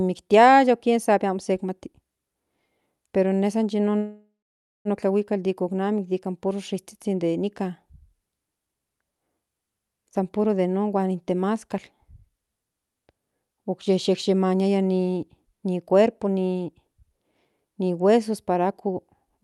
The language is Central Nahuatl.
miktiaya o kien sabe amo sek mati pero san yi non no tlahuikal okinami nikan puro suizhizhin den nikan san puro de non huan in temaskal okyesheshekmaniaya ni ni cuerpo ni huesoso para ako